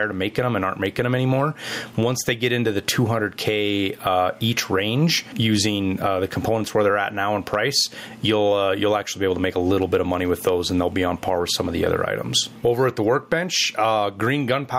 of making them and aren't making them anymore. Once they get into the 200k uh, each range using uh, the components where they're at now in price, you'll uh, you'll actually be able to make a little bit of money with those, and they'll be on par with some of the other items. Over at the workbench, uh, green gunpowder's